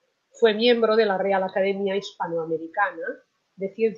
Fue miembro de la Real Academia Hispanoamericana de Ciencias